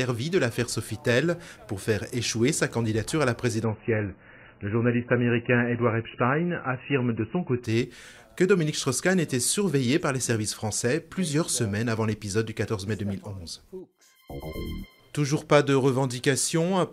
servi de l'affaire Sofitel pour faire échouer sa candidature à la présidentielle. Le journaliste américain Edward Epstein affirme de son côté que Dominique Strauss-Kahn était surveillé par les services français plusieurs semaines avant l'épisode du 14 mai 2011. Toujours pas de revendications